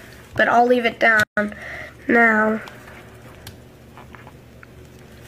But I'll leave it down now